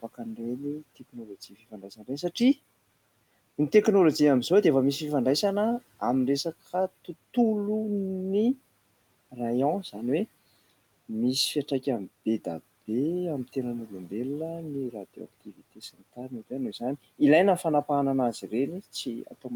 an'reny teknôlôjia fifandraisana reny satria ny teknôlôjia am'zao dia efa misy fifandraisana am'resaka tontolon'ny rayon, zany hoe misy fiantraikany be da be am'tenan'olombelona ny radioactivité sy ny tariny le teo, noho izany ilaina ny fanapahana anazy ireny tsy atao